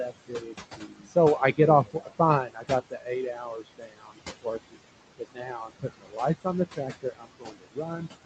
that fit into? So I get off. Fine. I got the eight hours down of working, but now I'm putting the lights on the tractor. I'm going to run. I'm going